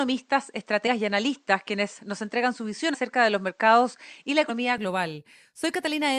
economistas, estrategas y analistas, quienes nos entregan su visión acerca de los mercados y la economía global. Soy Catalina